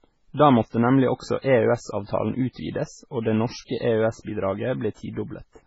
Da måtte nemlig også EØS-avtalen utvides, og det norske EØS-bidraget ble tidoblet.